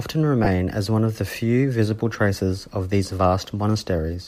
often remain as one of the few visible traces of these vast monasteries.